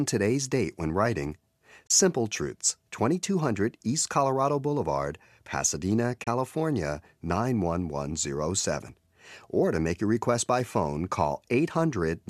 today's date when writing Simple Truths, 2200 East Colorado Boulevard, Pasadena, California, 91107. Or to make a request by phone, call 800